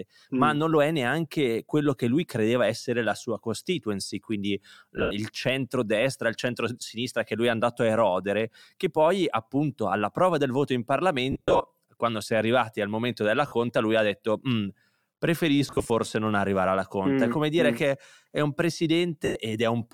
mm. ma non lo è neanche quello che lui credeva essere la sua constituency, quindi la, il centro centro-destra, il centro-sinistra che lui è andato a erodere, che poi appunto alla prova del voto in Parlamento, quando si è arrivati al momento della conta, lui ha detto mm, preferisco forse non arrivare alla conta. È mm, come dire mm. che è un presidente ed è un